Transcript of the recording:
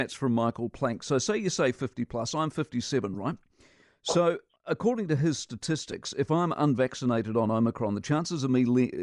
from Michael Plank. So, say you say 50 plus, I'm 57, right? So, according to his statistics, if I'm unvaccinated on Omicron, the chances of me le-